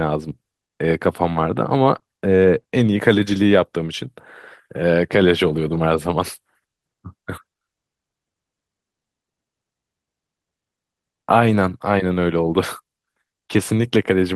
lazım e, kafam vardı ama e, en iyi kaleciliği yaptığım için e, kaleci oluyordum her zaman. Aynen, aynen öyle oldu. Kesinlikle kalecimiz